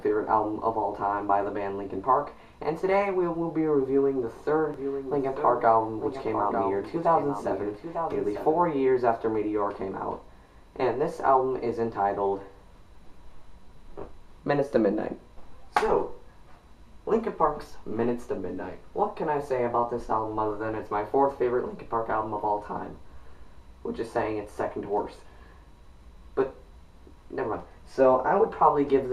favorite album of all time by the band Linkin Park. And today we will be reviewing the third Linkin Park album, which came out in the year 2007, nearly four years after Meteora came out. And this album is entitled Minutes to Midnight. So, Linkin Park's Minutes to Midnight. What can I say about this album other than it's my fourth favorite Linkin Park album of all time? Which is saying it's second worst. But, never mind. So, I would probably give